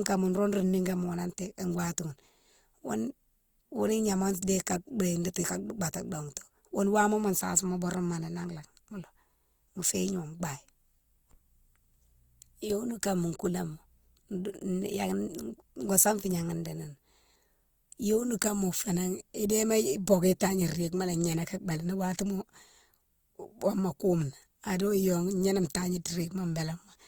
kama nro ro nigoma ghounna watimo, ghounne, ghounne gnama déye ka békati, ka baté dongtou, ghounne wama mo sasima bouroumoni nan né mo loh, mo féye gnome baye. Yonikama koulama go sanfi gnama dinine, yonikama fénan idéma ibouke tagna rike malé gnané ka bélék ni watima woma kouni ado yo gnaname tagne rike ma bélamo.